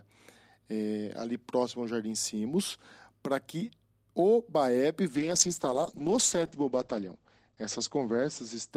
é, ali próximo ao Jardim Simos, para que o BAEP venha se instalar no sétimo batalhão. Essas conversas estão